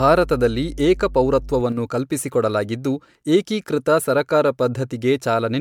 ಭಾರತದಲ್ಲಿ ಏಕ ಪೌರತ್ವವನ್ನು ಕಲ್ಪಿಸಿಕೊಡಲಾಗಿದ್ದು ಏಕೀಕೃತ ಸರಕಾರ ಪದ್ಧತಿಗೆ ಚಾಲನೆ